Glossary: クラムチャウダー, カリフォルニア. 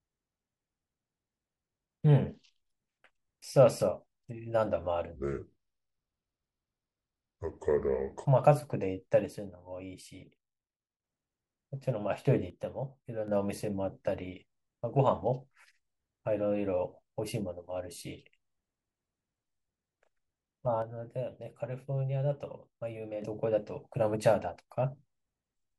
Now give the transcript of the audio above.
うん。そうそう。何度もあるね。だから、まあ、家族で行ったりするのもいいし、もちろんまあ一人で行ってもいろんなお店もあったり、まあ、ご飯もまあいろいろ美味しいものもあるし、まあ、あの、だよね、カリフォルニアだと、まあ、有名どころだとクラムチャウダーとか、